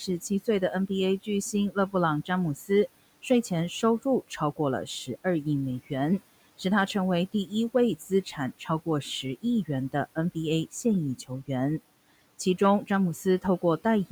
十七岁的 NBA 巨星勒布朗·詹姆斯税前收入超过了十二亿美元，使他成为第一位资产超过十亿元的 NBA 现役球员。其中，詹姆斯透过代